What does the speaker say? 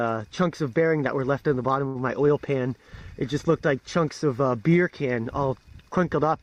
uh, chunks of bearing that were left in the bottom of my oil pan. It just looked like chunks of uh, beer can all crinkled up